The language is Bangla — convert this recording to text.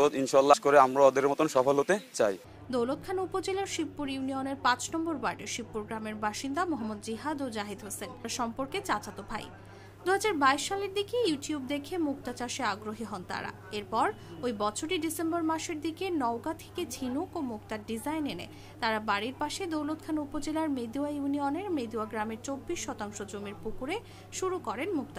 ইনশাল্লাহ করে আমরা ওদের মতন সফল হতে চাই দৌলতখান উপজেলার শিবপুর ইউনিয়নের পাঁচ নম্বর ওয়ার্ডের শিবপুর গ্রামের বাসিন্দা মোহাম্মদ জিহাদ ও জাহিদ হোসেন সম্পর্কে চাচাতো ভাই দু সালের দিকে ইউটিউব দেখে মুক্তা চাষে আগ্রহী হন তারা এরপর ওই বছরই ডিসেম্বর মাসের দিকে নওগাঁ থেকে ঝিনুক ও মুক্তার ডিজাইন এনে তারা বাড়ির পাশে দৌলতখান উপজেলার মেদুয়া ইউনিয়নের মেদুয়া গ্রামের চব্বিশ শতাংশ জমির পুকুরে শুরু করেন মুক্তা